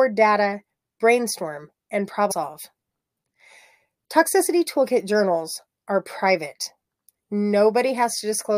data, brainstorm, and problem solve. Toxicity Toolkit journals are private. Nobody has to disclose